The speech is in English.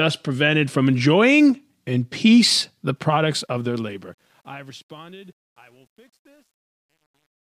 thus prevented from enjoying in peace the products of their labor. I have responded, I will fix this, and we have